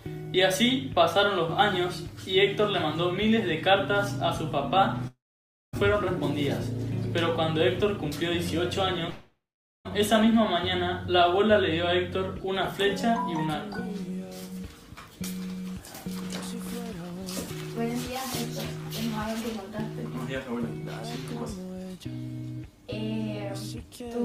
Y así pasaron los años y Héctor le mandó miles de cartas a su papá fueron respondidas pero cuando Héctor cumplió 18 años, esa misma mañana la abuela le dio a Héctor una flecha y un arco. Buenos días, Héctor. tengo algo que contarte. Buenos días, abuela. Ah, eh,